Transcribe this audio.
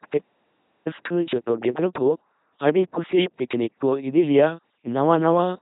ᱛᱮ᱾ ᱨᱟᱹᱥᱠᱟᱹ ᱡᱚᱛᱚ ᱜᱤᱫᱽᱨᱟᱹ ᱠᱚ ᱟᱹᱰᱤ ᱠᱩᱥᱤ ᱯᱤᱠᱱᱤᱠ ᱠᱚ ᱤᱫᱤᱞᱮᱭᱟ, ᱱᱟᱣᱟ ᱱᱟᱣᱟ